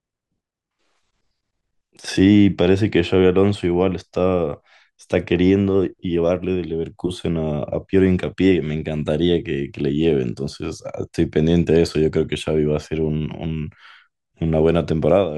Sí, parece que Xabi Alonso igual está, está queriendo llevarle de Leverkusen a, a Piero Hincapié. Me encantaría que, que le lleve, entonces ah, estoy pendiente de eso. Yo creo que Xavi va a hacer un, un- una buena temporada.